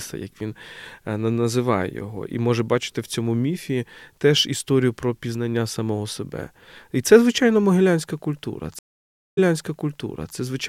як він е, називає його, і може бачити в цьому міфі теж історію про пізнання самого себе. І це, звичайно, могилянська культура. Це, звичайно,